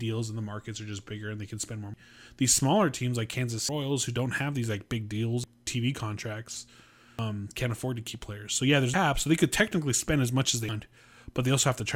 deals and the markets are just bigger and they can spend more These smaller teams like Kansas City Royals, who don't have these like big deals TV contracts, um, can't afford to keep players. So yeah, there's cap, so they could technically spend as much as they want, but they also have to try